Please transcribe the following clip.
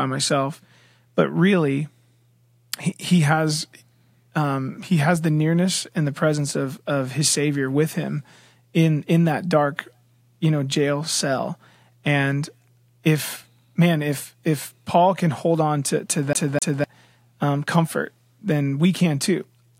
myself. But really, he, he has um, he has the nearness and the presence of of his Savior with him in in that dark, you know, jail cell. And if man, if if Paul can hold on to to that um, comfort, then we can too.